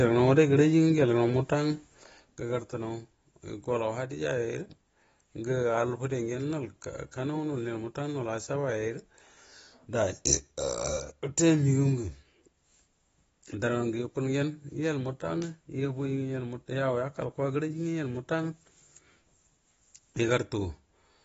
gənaw maday garaji ng wə gəyel mota ngwə gəgar fu naw gollaw hudijayara ngə al fude gyen noi kano ngwə noi niyel mota ngwə noi asaba ayrə day mhh m məgaw ngv dəran ngə yekual nyen wate yiyel mota yabon ngwa yau yakal ku a garaji yeel mota yehar tu